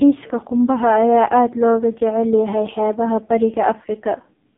Bariiska qumbaha ayaa aad looga jecel yahay xeebaha Bariga Afrika.